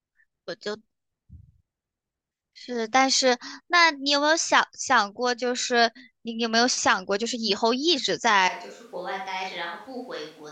我就。是，但是那你有没有想想过，就是你有没有想过，就是以后一直在就是国外待着，然后不回国